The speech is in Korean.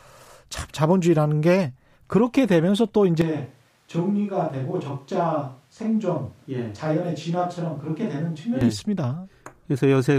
참 자본주의라는 게 그렇게 되면서 또 이제 정리가 되고 적자 생존 예. 자연의 진화처럼 그렇게 되는 측면이 예. 있습니다. 그래서 요새